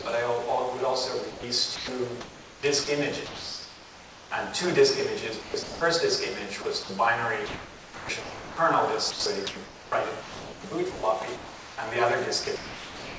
but I would also release two disk images. And two disk images, because the first disk image was the binary version of the kernel disk, so you could write it to the boot floppy, and the other disk image contained